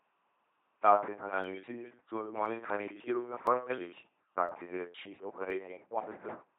Datenanalyse ist zur Monetarisierung erforderlich, sagte der Chief Operating Officer.